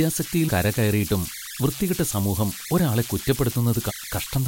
മദ്യാസക്തിയിൽ കരകയറിയിട്ടും വൃത്തികെട്ട സമൂഹം ഒരാളെ കുറ്റപ്പെടുത്തുന്നത് കഷ്ടം